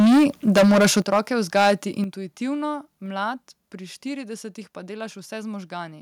mi, da moraš otroke vzgajati intuitivno, mlad, pri štiridesetih pa delaš vse z možgani.